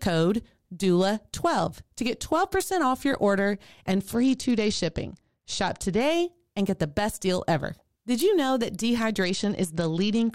code doula 12 to get 12% off your order and free two day shipping. Shop today and get the best deal ever. Did you know that dehydration is the leading